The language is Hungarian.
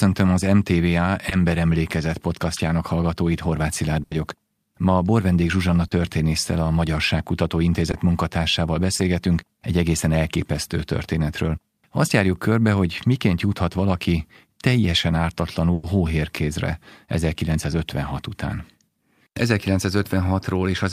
Köszöntöm az MTVA Emberemlékezet podcastjának hallgatóit, Horváth Szilárd vagyok. Ma a borvendég Zsuzsanna történésztel a Magyarság Kutató Intézet munkatársával beszélgetünk egy egészen elképesztő történetről. Azt járjuk körbe, hogy miként juthat valaki teljesen ártatlanul hóhérkézre 1956 után. 1956-ról és az